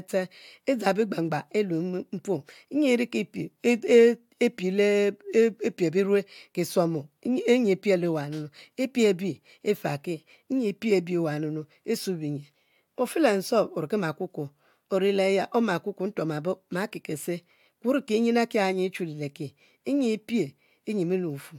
ste, e"dzang bi gbangban e lue mpoum e nyi e e e piel bi me ki suom nyi pielo wa e piebi e’ faki nyi piebi wa nunu, ofe le nsuom omue kuor, ori le ya omakukuor ntuomabo, maki kese kun kinyin akia nyi e'chuli le ki nyi e'pie e'aymu le wufuor,